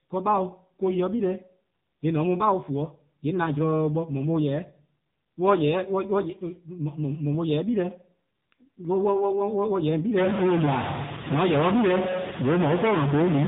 'babor-a yi 'de 'gle, :yee' :mor :an mu 'babor :fuo :yee' :na zorn bo :mor or 'ye 'de 'gle :yeh-dih :mor or :yeh-dih 'de :on 'gle or mu :ple, :mor :yeh-dih-or 'de 'gle :yee' or 'kor-dih :an-a' :koo: or mu-'.